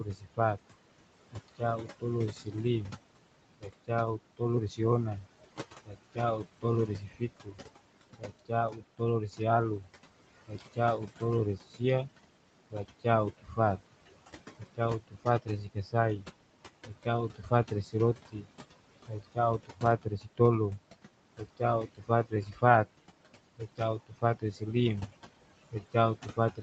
racautoloresilim, racautoloresionan. racautoloresifitu, racautoloresilim, racautoloresionan, racautoloresifitu, racautoloresialu, racautoloresisia, racautufat, racutufatresikasai, racautufatresiroti, racautufatresitolo racautufatresifat, racautufatresilim, racautufatresionan,